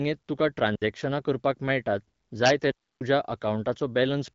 तुका ट्रांजॅक्शनां करपाक मेळटात, जाय तेन्ना तुज्या अकावण्टाचो बॅलन्स